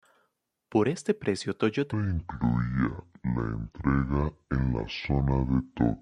Por este precio Toyota incluía la entrega en la zona de